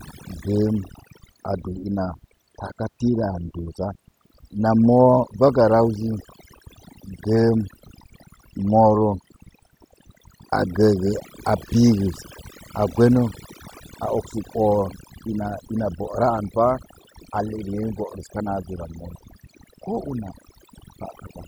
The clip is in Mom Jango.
gəəm a duu ina ta'ka tiir rə an doosa. Na moo vega ran zi gəəm moorə, a gəə gə a piigəs, a gweno, a oksuk oo, ina ina bo'ra an faa, a le'ek len go'rəska naa zura mool, ko una pa'ka pa.